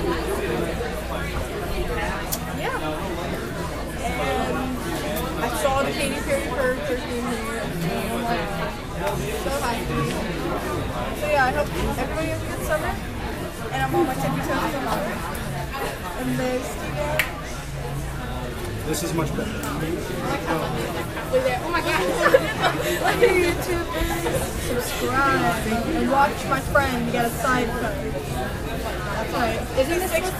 Yeah. And I saw Katy Perry here, so So yeah, I hope everybody has a good summer, and I'm all this is much better. Oh my god. like YouTubers, subscribe, and watch my friend get a side cut. That's right. Isn't this six